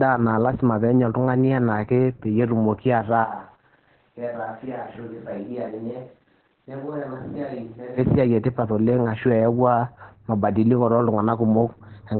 endaa naa lazima peenya oltung'ani enaake peyie etumoki ataa keeta afya ashu kisaidia ninye. Neeku ore ena siai netaa esiai e tipat oleng' ashu eewua mabadiliko ttoltung'anak kumok